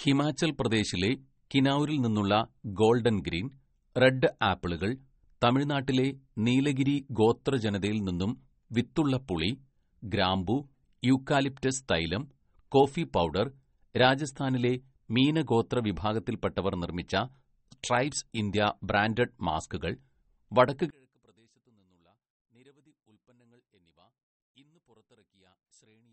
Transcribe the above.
ഹിമാചൽപ്രദേശിലെ കിനൗരിൽ നിന്നുള്ള golden green, red ആപ്പിളുകൾ തമിഴ്നാട്ടിലെ നീലഗിരി ഗോത്രജനതയിൽ നിന്നും വിത്തുള്ള പുളി, ഗ്രാമ്പൂ, യൂക്കാലിപ്റ്റസ് തൈലം, കോഫി പൗഡർ രാജസ്ഥാനിലെ മീന ഗോത്ര വിഭാഗത്തിൽപ്പെട്ടവർ നിർമ്മിച്ച ട്രൈബ്സ് ഇന്ത്യ ബ്രാൻഡഡ് മാസ്ക്കുകൾ, വടക്ക് കിഴക്ക് പ്രദേശത്തു നിന്നുള്ള നിരവധി ഉൽപന്നങ്ങൾ എന്നിവ ഇന്ന് പുറത്തിറക്കിയ